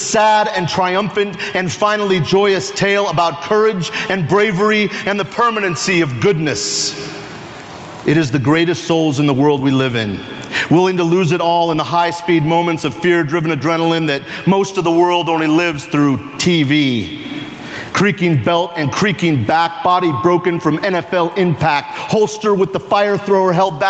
sad and triumphant and finally joyous tale about courage and bravery and the permanency of goodness. It is the greatest souls in the world we live in, willing to lose it all in the high speed moments of fear driven adrenaline that most of the world only lives through TV creaking belt and creaking back, body broken from NFL impact, holster with the fire thrower held